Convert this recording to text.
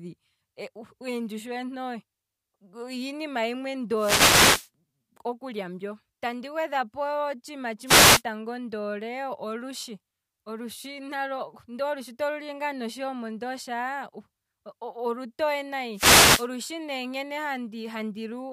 dhi, uh, eendjushwa eentowe, oyo iinima yimwe ndoole okulya mbyo. Tandi gwedhapo wo otshiima tshimwe natango ndoole, olushi, olushu nalo ndee olushi to luli ngaa noshi homo ndoosha, olutowe nayi, olushi ne nkene handi lu-